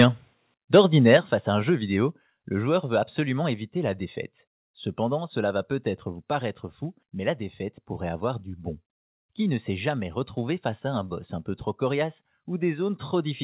bien. D'ordinaire, face à un jeu vidéo, le joueur veut absolument éviter la défaite. Cependant, cela va peut-être vous paraître fou, mais la défaite pourrait avoir du bon. Qui ne s'est jamais retrouvé face à un boss un peu trop coriace ou des zones trop